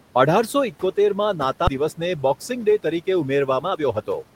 અઢારસો ઈકોતેરમાં નાતાલના દિવસને, બોક્સિંગ ડે તરીકે ઉમેરવામાં આવ્યો હતો.